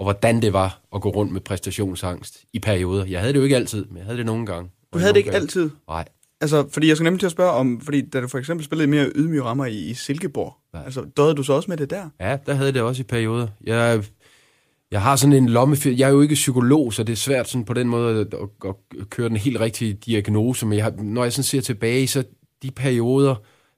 og hvordan det var at gå rundt med præstationsangst i perioder. Jeg havde det jo ikke altid, men jeg havde det nogle gange. Du havde det ikke gange. altid? Nej. Altså, fordi jeg skal nemlig til at spørge om, fordi da du for eksempel spillede mere ydmyge rammer i, i Silkeborg, ja. altså, døde du så også med det der? Ja, der havde det også i perioder. Jeg, jeg har sådan en lomme... Jeg er jo ikke psykolog, så det er svært sådan på den måde at, at, at køre den helt rigtige diagnose, men jeg har, når jeg sådan ser tilbage, så de perioder,